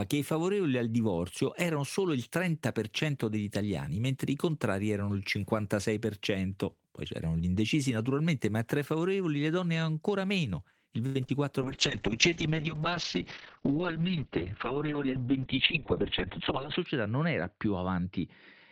che i favorevoli al divorzio erano solo il 30% degli italiani, mentre i contrari erano il 56% 23%, poi c'erano gli indecisi naturalmente, ma tra i favorevoli le donne ancora meno, il 24%, i ceti medio-bassi ugualmente favorevoli al 25%, insomma la società non era più avanti